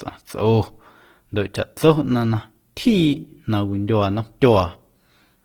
tsꞌaⁿ tsꞌo ndoꞌ chaꞌtso ꞌnaⁿ na tyjiiꞌ na windyuaa nnomtyuaa